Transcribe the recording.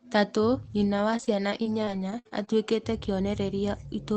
Tatu, nyina wa ciana inyanya atuĩkĩte kĩonereria